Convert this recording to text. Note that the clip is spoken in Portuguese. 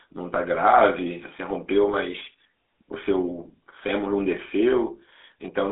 não tá grave, se rompeu, mas o seu fêmur não desceu, então